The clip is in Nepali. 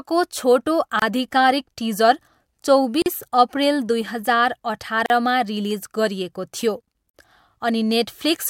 छोटो आधिकारिक टिजर चौबिस अप्रिल दुई हजार अठारमा रिलिज गरिएको थियो अनि नेटफ्लिक्स